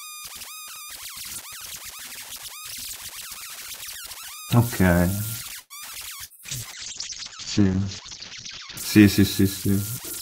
Okay, sì. Sì, sì, sì, sì.